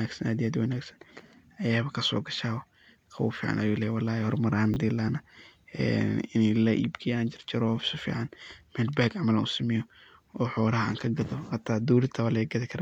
ayago kasogasho walalahi hormar ahaan ini la eeb keeyoh ini baag lo sobiyoh, waxuna kadaloh dowalada xata walaga kathi